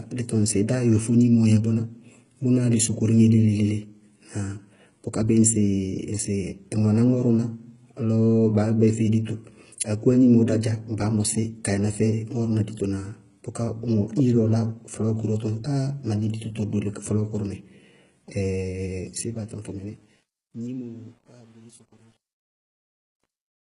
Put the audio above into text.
dí tɔŋ sɩ dá yofó gnimoó dzɛ bʋná, bʋnáa lí sokoríŋɛ léle-léle, ñŋá bʋká bíɩ ŋsɩɩ ŋ wɛná ŋɔrʋná lɔ baá gɛ bá yɛ fɛɩ dito, akúwá gnimoó dá dzá, baá mɔsí ka yɛná fɛ ŋɔrʋná dito na bʋká bíɩ iréé ɔ lá ɔ fɔlɔɔ na ɔ tɔŋ sɩ áá! Ma di dito tʋrʋ doole fɔlɔɔkʋrʋ nɩ, séé baá tɔñkɩ mɩní? Gnimooo áa bʋʋlí sokoriŋɛ! Ɛɛ akúwá gnimoó baá